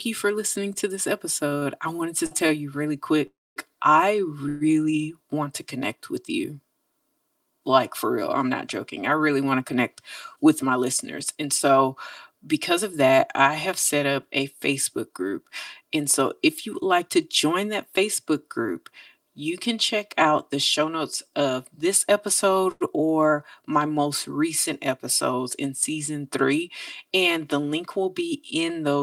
you for listening to this episode. I wanted to tell you really quick I really want to connect with you. Like, for real, I'm not joking. I really want to connect with my listeners. And so, because of that, I have set up a Facebook group. And so, if you would like to join that Facebook group, you can check out the show notes of this episode or my most recent episodes in season three, and the link will be in those